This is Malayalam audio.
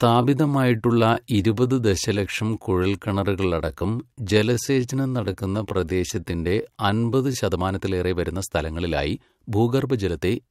സ്ഥാപിതമായിട്ടുള്ള ഇരുപത് ദശലക്ഷം കുഴൽക്കിണറുകളടക്കം ജലസേചനം നടക്കുന്ന പ്രദേശത്തിൻ്റെ അമ്പത് ശതമാനത്തിലേറെ വരുന്ന സ്ഥലങ്ങളിലായി ഭൂഗർഭജലത്തെ